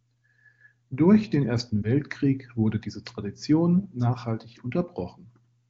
Durch den Ersten Weltkrieg wurde diese Tradition nachhaltig unterbrochen.